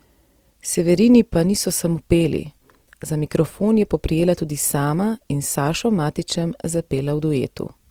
Severini pa niso samo peli, za mikrofon je poprijela tudi sama in s Sašom Matićem zapela v duetu.